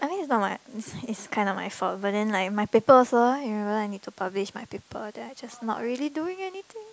I think it's not my it's it's kind of my fault but then like my paper also remember I need to publish my paper then I just not really doing anything